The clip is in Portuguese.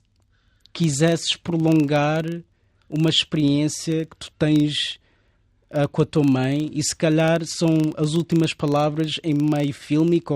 quisesses prolongar uma experiência que tu tens uh, com a tua mãe e se calhar são as últimas palavras em meio fílmico